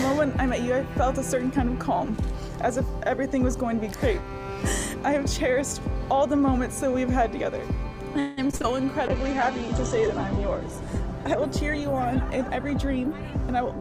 moment I met you, I felt a certain kind of calm, as if everything was going to be great. I have cherished all the moments that we've had together. I'm so incredibly happy to say that I'm yours. I will cheer you on in every dream, and I will